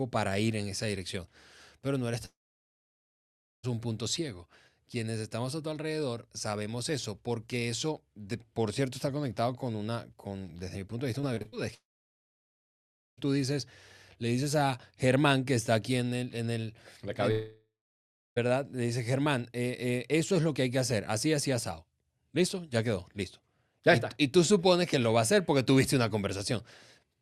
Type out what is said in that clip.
para ir en esa dirección. Pero no eres tan un punto ciego. Quienes estamos a tu alrededor sabemos eso, porque eso, por cierto, está conectado con una, con, desde mi punto de vista, una virtud, es tú dices, le dices a Germán, que está aquí en, el, en, el, la, cabina. ¿verdad? Le dices, Germán, eh, eh, eso es lo que hay que hacer, así, así, asado. ¿Listo? Ya quedó, listo. Ya está. Y, tú supones que lo va a hacer porque tuviste una conversación.